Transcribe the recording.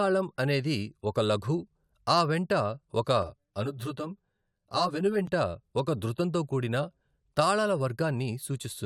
తాళం అనేది ఒక లఘు, ఆ వెంట ఒక అనుధృతం, ఆ వెనువెంట ఒక ధృతంతో కూడిన తాళాల వర్గాన్ని సూచిస్తుంది.